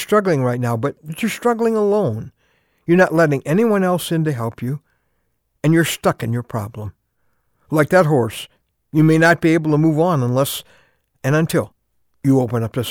struggling right now, but you're struggling alone. You're not letting anyone else in to help you, and you're stuck in your problem. Like that horse, you may not be able to move on unless and until you open up to